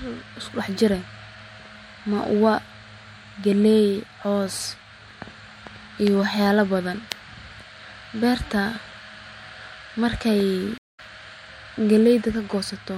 isku dhax jir eh, mauwa galey, cows iyo wax yala badan ,beerta markay galeyda kagoosato